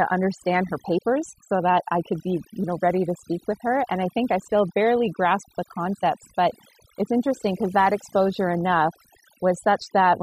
to understand her papers so that I could be, you know, ready to speak with her. And I think I still barely grasped the concepts, but it's interesting because that exposure enough was such that